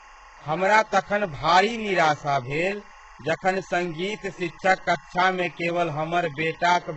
हमरा तखन भारी निराशा भेल जखन सङ्गीत शिक्षक कक्षामे केवल हमर बेटाक